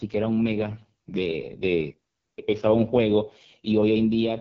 siquiera a un mega de, de, de pesado un juego y hoy en día